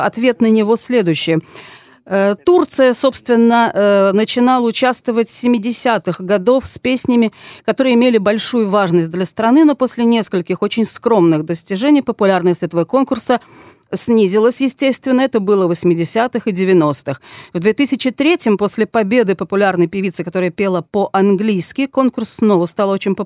ответ на него следующий. Э, Турция, собственно, э, начинала участвовать с 70-х годов с песнями, которые имели большую важность для страны, но после нескольких очень скромных достижений популярность этого конкурса снизилось, естественно, это было в 80-х и 90-х. В 2003-м, после победы популярной певицы, которая пела по-английски, конкурс снова стал очень